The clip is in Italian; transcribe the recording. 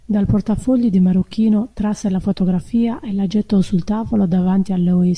Dal portafogli di marocchino trasse la fotografia e la gettò sul tavolo davanti a Loïs.